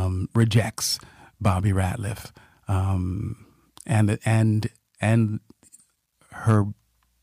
um, rejects Bobby Ratliff, um, and and and her